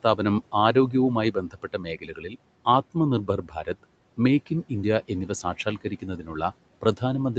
ആരോഗ്യവുമായി ബന്ധപ്പെട്ട മേഖലകളിൽ Atmanirbhar Bharat, make in India എന്നിവ സാക്ഷാൽകരിക്കുന്നതിനുള്ള പ്രധാനമന്ത്രിയുടെ